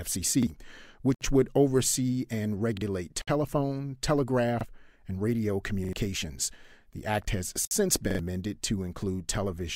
FCC, which would oversee and regulate telephone, telegraph, and radio communications. The act has since been amended to include television